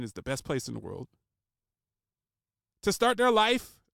is the best place in the world, to start their life